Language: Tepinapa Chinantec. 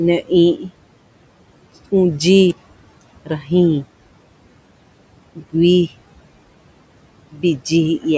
nǿ ïï’, üü’ dxii, re jïï, guíí, bii dxii